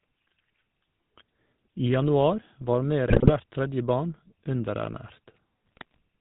I januar var mer enn hvert tredje barn underernært.